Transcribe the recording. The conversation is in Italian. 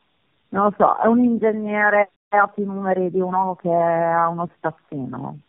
non lo so, è un ingegnere e ha più numeri di uno che ha uno spazzino.